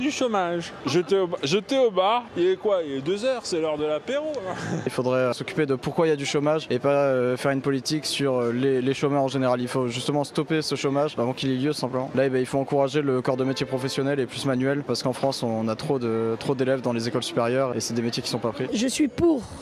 du chômage. J'étais au, au bar, il est quoi Il est 2 heures, c'est l'heure de l'apéro. Hein. Il faudrait euh, s'occuper de pourquoi il y a du chômage et pas euh, faire une politique sur euh, les, chômeurs en général. Il faut justement stopper ce chômage avant qu'il ait lieu simplement. Là, eh ben, il faut encourager le corps de métier professionnel et plus manuel parce qu'en France, on a trop, de, trop d'élèves dans les écoles supérieures et c'est des métiers qui sont pas pris. Je suis pour